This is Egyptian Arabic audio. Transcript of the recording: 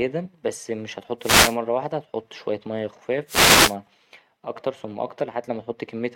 جيدا بس مش هتحط المايه مرة واحدة هتحط شوية مايه خفاف ثم أكتر ثم أكتر لحد ما تحط كمية